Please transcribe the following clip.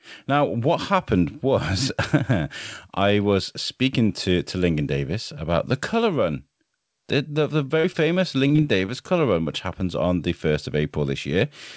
Now, what happened was I was speaking to, to Lingen Davies about the color run the, the, the very famous Lingen Davies Color Run, which happens on the 1st of April this year.